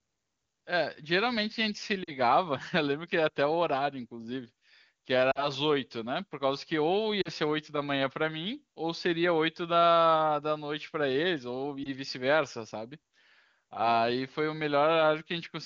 É, geralmente a gente se ligava, eu lembro que até o horário, inclusive, que era às oito, né? Por causa que ou ia ser oito da manhã pra mim, ou seria oito da, da noite pra eles, ou e vice-versa, sabe? Aí foi o melhor horário que a gente